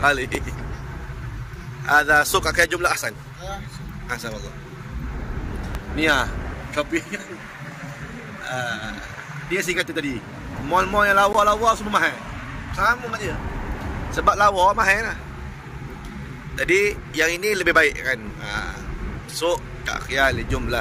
غالي هذا سوق كيا جملة أحسن أحسن والله نيا شوبي dia singkat tadi mall-mall yang lawa-lawa semua mahal sama macam dia sebab lawa mahal lah jadi yang ini lebih baik kan ha. Ah, so tak kira ya, lah jom lah